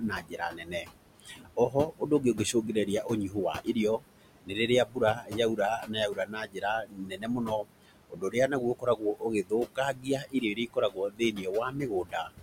na njĩra nene oho ũndũ ũngĩ ũngĩcungĩrĩria ũnyihu wa irio, nĩ rĩrĩa mbura na yaura na njíĩa nene mũno ũndũ ũrĩa ũkoragwo ũgĩthũkangia irio irĩa ikoragwa thĩinĩ wa mĩgũnda,